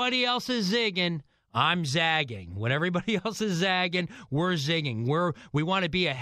else is zigging, I'm zagging. When everybody else is zagging, we're zigging. We're we want to be